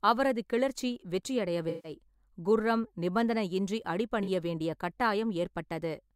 அவரது கிளர்ச்சி வெற்றியடையவில்லை, குர்ரம் நிபந்தனையின்றி அடிபணிய வேண்டிய கட்டாயம் ஏற்பட்டது.